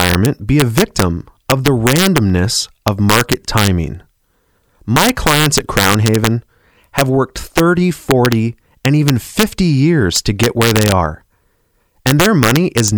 retirement be a victim of the randomness of market timing. My clients at Crown Haven have worked 30, 40, and even 50 years to get where they are. And their money is